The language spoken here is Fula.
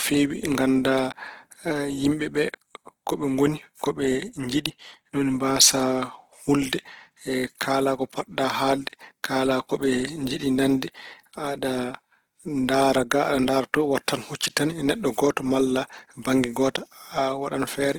feewi. Gannda yimɓe ɓe ko ɓe ngoni, ko ɓe njiɗi. Ni woni mbaasaa ulde, kaala ko potɗa haalde, kaala ko ɓe njiɗi nande. Aɗa ndaara ga, aɗa ndaar to. Wotaa huccit tan e neɗɗo gooto malla bannge gooto. A waɗan feere